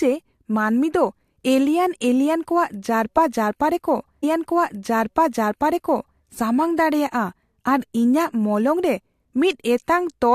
ᱡᱮ ᱢᱟᱹᱱᱢᱤ ᱫᱚ ᱮᱞᱤᱭᱮᱱ ᱮᱞᱤᱭᱮᱱ ᱠᱚᱣᱟᱜ ᱡᱟᱨᱯᱟ ᱡᱟᱨᱯᱟ ᱨᱮᱠᱚ ᱥᱟᱢᱟᱝ ᱫᱟᱲᱮᱭᱟᱜᱼᱟ ᱟᱨ ᱤᱧᱟᱹᱜ ᱢᱚᱞᱚᱝᱨᱮ ᱢᱤᱫ ᱮᱛᱟᱝ ᱛᱚᱨ